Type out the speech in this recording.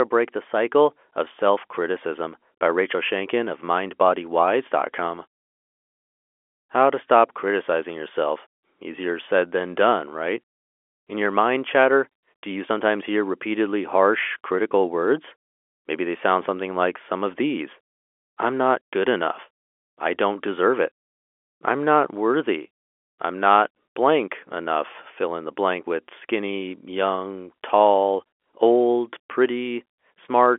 to Break the Cycle of Self Criticism by Rachel Shanken of MindBodyWise.com. How to Stop Criticizing Yourself. Easier said than done, right? In your mind chatter, do you sometimes hear repeatedly harsh, critical words? Maybe they sound something like some of these I'm not good enough. I don't deserve it. I'm not worthy. I'm not blank enough. Fill in the blank with skinny, young, tall, old, pretty, smart,